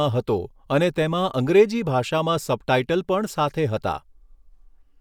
હતો, અને તેમાં અંગ્રેજી ભાષામાં સબટાઈટલ પણ સાથે હતા.